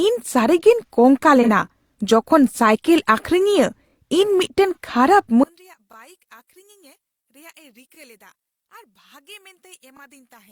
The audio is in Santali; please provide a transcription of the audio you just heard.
ᱤᱧ ᱥᱟᱹᱨᱤ ᱜᱮᱧ ᱠᱚᱝᱠᱟ ᱞᱮᱱᱟ ᱡᱚᱠᱷᱚᱱ ᱥᱟᱭᱠᱮᱞ ᱟᱠᱷᱨᱤᱧᱤᱭᱟᱹ ᱤᱧ ᱢᱤᱫᱴᱟᱝ ᱠᱷᱟᱨᱟᱯ ᱢᱟᱹᱱ ᱨᱮᱭᱟᱜ ᱵᱟᱭᱤᱠ ᱟᱠᱷᱨᱤᱧᱟᱹᱧ ᱨᱮᱭᱟᱜ ᱮ ᱨᱤᱠᱟᱹ ᱞᱮᱫᱟ ᱟᱨ ᱵᱷᱟᱜᱮ ᱢᱮᱱᱛᱮᱭ ᱮᱢᱟᱫᱮᱧ ᱛᱟᱦᱮᱸᱫ ᱾